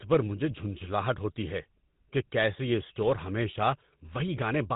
پر مجھے جھنجھلاہٹ ہوتی ہے کہ کیسے یہ اسٹور ہمیشہ وہی گانے